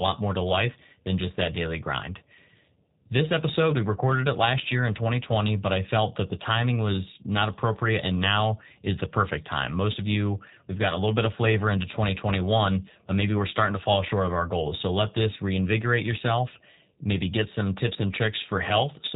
lot more to life than just that daily grind. This episode, we recorded it last year in 2020, but I felt that the timing was not appropriate and now is the perfect time. Most of you, we've gotten a little bit of flavor into 2021, but maybe we're starting to fall short of our goals. So let this reinvigorate yourself. Maybe get some tips and tricks for health so